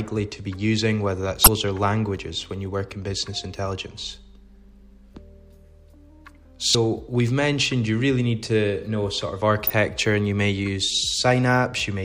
likely to be using, whether that's tools or languages when you work in business intelligence. So we've mentioned you really need to know sort of architecture, and you may use Synapse, you may